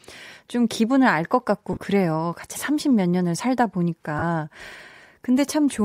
좀 기분을 알 것 같고 그래요. 같이 30몇 년을 살다 보니까. 근데 참